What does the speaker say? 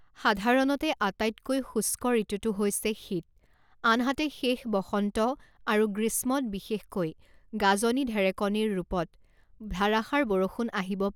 সাধাৰণতে আটাইতকৈ শুষ্ক ঋতুটো হৈছে শীত আনহাতে শেষ বসন্ত আৰু গ্ৰীষ্মত বিশেষকৈ গাজনি ঢেৰেকনিৰ ৰূপত ধাৰাসাৰ বৰষুণ আহিব